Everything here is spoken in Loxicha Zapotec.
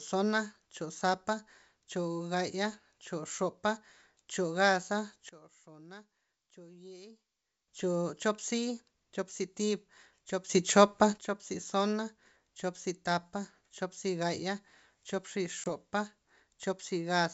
tsona choo thapa choo gaya choo xopa choo gaza choo xona choo yei choo tzii choop tzii thib choop tzii chopa choop tzii tsona choop tzii thapa choop tzii gaya choop tzii xopa choop tzii gaza